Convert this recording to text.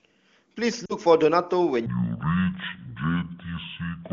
please look for Donato when you reach J T C